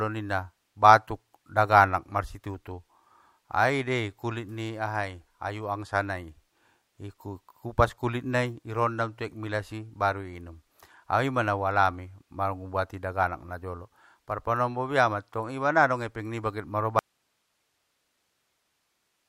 ninna, batuk daganak marsitutu, aidei kulit niahai ayu angsa nai iku-ikupas ulitnai, irondam tu aek milasi, baru i inum, au ima na ualami, mangubati daganak najolo, parpanombo bia mantong iba nggadong epeng niba get maroban